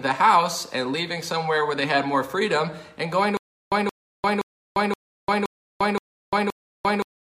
the house and leaving somewhere where they had more freedom and going to